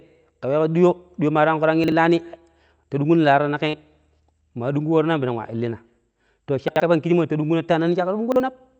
Kera wa diyo, diyo maa tangko tang illaani, ta dungkuna laa tana keeng, maa dungkuko tana nɓang nwa illina. To, cakkai pang kijimoi ta dungƙuna tana